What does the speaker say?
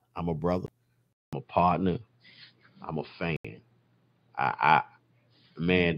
I'm a brother. I'm a partner. I'm a fan. I I man,